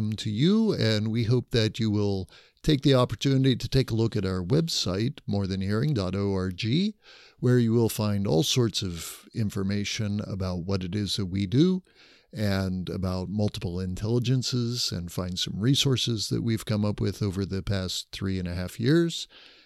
to you. And we hope that you will take the opportunity to take a look at our website, morethanhearing.org, where you will find all sorts of information about what it is that we do and about multiple intelligences and find some resources that we've come up with over the past three and a half years